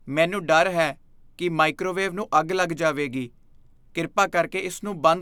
ਮੈਨੂੰ ਡਰ ਹੈ ਕਿ ਮਾਈਕ੍ਰੋਵੇਵ ਨੂੰ ਅੱਗ ਲੱਗ ਜਾਵੇਗੀ। ਕਿਰਪਾ ਕਰਕੇ ਇਸ ਨੂੰ ਬੰਦ